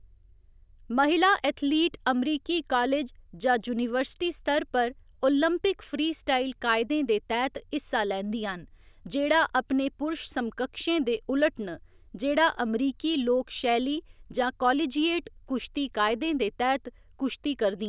महिला एथलीट अमरीकी कालेज जां यूनीवर्सिटी स्तर पर ओलंपिक फ्रीस्टाइल कायदें दे तैह्‌‌‌त हिस्सा लैंदियां न, जेह्‌‌ड़ा अपने पुरश समकक्षें दे उलट न जेह्‌‌ड़ा अमरीकी लोक शैली जां कालेजिएट कुश्ती कायदें दे तैह्‌‌‌त कुश्ती करदियां